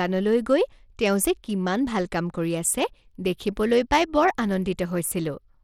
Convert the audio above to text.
দোকানলৈ গৈ তেওঁ যে কিমান ভাল কাম কৰি আছে দেখিবলৈ পাই বৰ আনন্দিত হৈছিলোঁ।